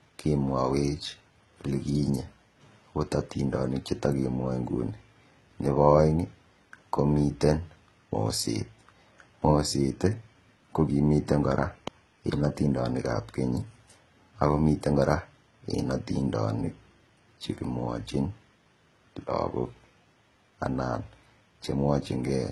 kemwowech lekinye akot atindonik chetokemwoe nguni nebo oeng komiten moset, moset kokimiten kora eng otindonik ap keny akomiten kora eng otindonik chekimwochin lakok anan chemwochinge